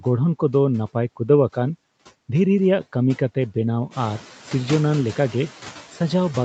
ᱜᱚᱲᱦᱚᱱ ᱠᱚᱫᱚ ᱱᱟᱯᱟᱭ ᱠᱩᱸᱫᱟᱣ ᱟᱠᱟᱱ ᱫᱷᱤᱨᱤ ᱨᱮᱭᱟᱜ ᱠᱟᱹᱢᱤ ᱠᱟᱛᱮ ᱵᱮᱱᱟᱣ ᱟᱨ ᱥᱤᱨᱡᱚᱱᱟᱱ ᱞᱮᱠᱟᱜᱮ ᱥᱟᱡᱟᱣ